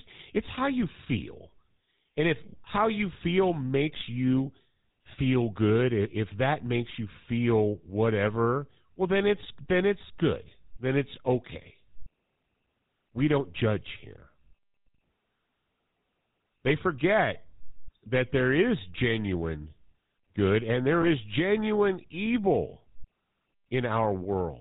it's how you feel. And if how you feel makes you feel good, if that makes you feel whatever, well, then it's, then it's good. Then it's okay. We don't judge here. They forget that there is genuine good and there is genuine evil in our world.